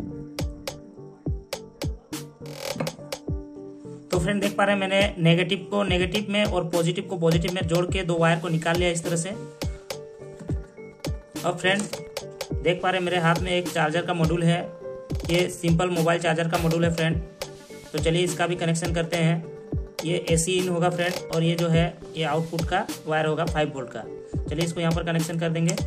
तो फ्रेंड देख पा रहे हैं मैंने नेगेटिव को नेगेटिव में और पॉजिटिव को पॉजिटिव में जोड़ के दो वायर को निकाल लिया इस तरह से अब फ्रेंड देख पा रहे मेरे हाथ में एक चार्जर का मॉड्यूल है ये सिंपल मोबाइल चार्जर का मॉड्यूल है फ्रेंड तो चलिए इसका भी कनेक्शन करते हैं ये ए सी इन होगा फ्रेंड और ये जो है ये आउटपुट का वायर होगा फाइव वोल्ट का चलिए इसको यहाँ पर कनेक्शन कर देंगे